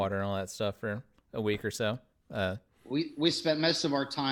water and all that stuff for a week or so. Uh, we we spent most of our time